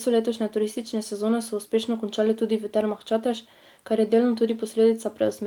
letošnje turistične sezone so uspešno končali tudi v Termah Čatež, kar je delno tudi posledica